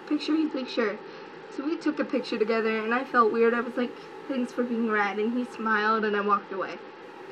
a picture? He's like, sure. So we took a picture together and I felt weird. I was like, thanks for being rad. And he smiled and I walked away.